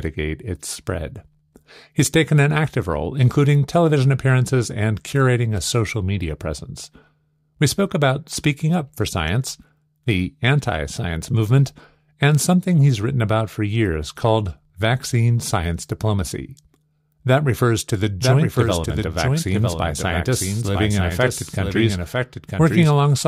mitigate its spread. He's taken an active role, including television appearances and curating a social media presence. We spoke about speaking up for science, the anti science movement, and something he's written about for years called vaccine science diplomacy. That refers to the joint development of vaccines by scientists living in affected countries working alongside